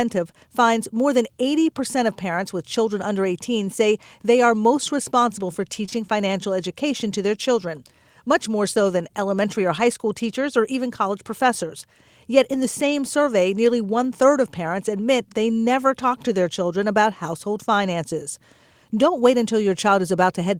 Momentive finds more than 80% of parents with children under 18 say they are most responsible for teaching financial education to their children, much more so than elementary or high school teachers or even college professors. Yet, in the same survey, nearly one third of parents admit they never talk to their children about household finances. Don't wait until your child is about to head